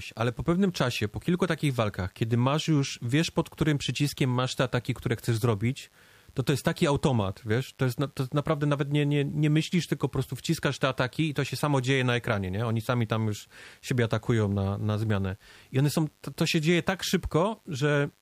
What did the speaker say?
ale po pewnym czasie, po kilku takich walkach, kiedy masz już, wiesz pod którym przyciskiem masz te ataki, które chcesz zrobić, to to jest taki automat, wiesz? To jest, to naprawdę nawet nie, nie, nie myślisz, tylko po prostu wciskasz te ataki i to się samo dzieje na ekranie, nie? Oni sami tam już siebie atakują na, na zmianę. I one są, to, to się dzieje tak szybko, że,